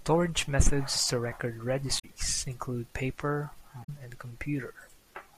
Storage methods to record registry entries include paper, and computer.